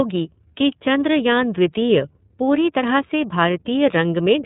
होगी कि चंद्रयान द्वितीय पूरी तरह से भारतीय रंग में